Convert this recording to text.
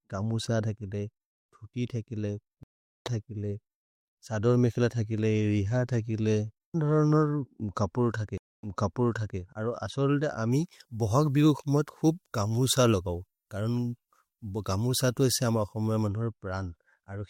कमुस थकेले, थुति थकेले, पुत थकेले। सदर् मिफिल थकेले, रिह थकेले, जने धरनर् कपुर् थके। अरो अस्वल्दे अमि बहग् बिहुकुमत् खुब् कमुस लगौ, करन् कमुस तु एसे अमर् अहोमे मन्होर् प्रन्। अरो